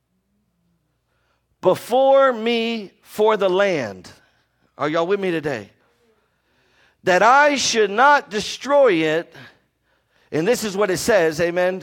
before me for the land. Are y'all with me today? That I should not destroy it and this is what it says, amen.